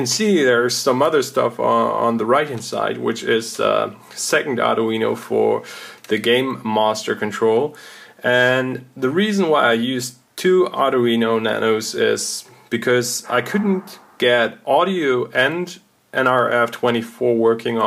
see, there's some other stuff on, the right-hand side, which is the uh, second Arduino for the Game Master control. And the reason why I used two Arduino Nanos is because I couldn't get audio and NRF24 working